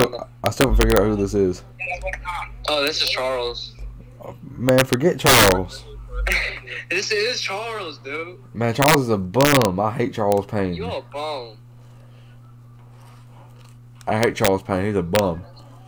um, I still haven't figured out who this is. Oh, this is Charles. man, forget Charles. this is Charles, dude. Man, Charles is a bum. I hate Charles Payne. You a bum. I hate Charles Payne. He's a bum